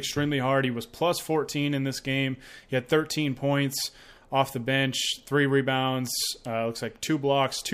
extremely hard. He was plus 14 in this game. He had 13 points off the bench, three rebounds, uh, looks like two blocks, two